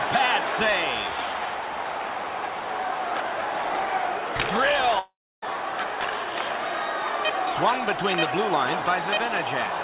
pad save. Drilled. Swung between the blue lines by Zibanejad.